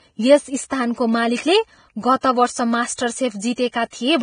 यस स्थानको मालिकले गत वर्ष मास्टरसेफ जितेका थिए